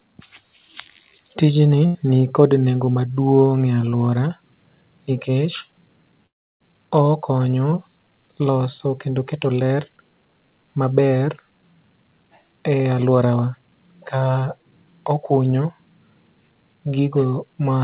Tijni nikod nengo maduong' e alwora nikech okonyo loso kendo keto ler maber e alworawa ka okunyo gigo ma